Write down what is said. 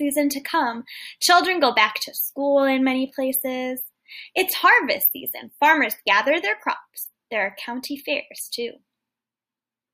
season to come. Children go back to school in many places. It's harvest season. Farmers gather their crops. There are county fairs, too.